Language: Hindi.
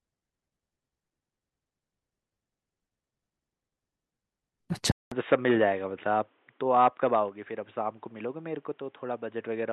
अच्छा मतलब सब मिल जाएगा मतलब आप तो आप कब आओगे फिर अब शाम को मिलोगे मेरे को तो थोड़ा बजट वगैरह